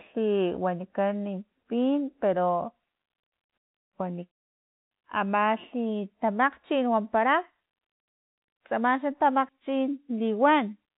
wanikan pin, pero wani amalhi tamakgchin wanpara, tsama xa tamakgchin liwan